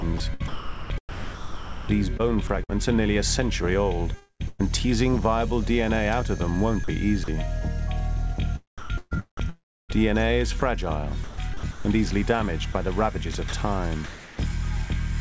These bone fragments are nearly a century old, and teasing viable DNA out of them won't be easy. DNA is fragile and easily damaged by the ravages of time.